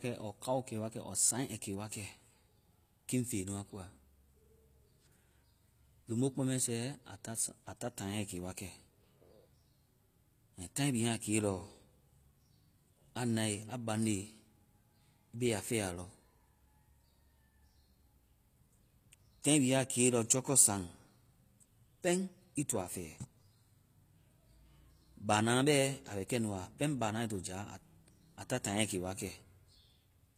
kɛ ɔɔ kao ke wa kɛ ɔɔ saŋɛ ke wa kɛ kifeŋ nua koa. Lumo kpɔmɛsɛ aa ta saŋ-aa ta taŋi ke wakɛ. And taŋi bi a ke lɔ, aa nae aa baŋde, ii be aa fɛya lɔ. Taŋi bi a ke lɔ, jɔkɔsaŋ pɛŋ ii to a fɛ. Banaa bɛ a bɛ kɛnu wa. Pɛŋ banaa ai to ja, aa ta taŋi ke wakɛ.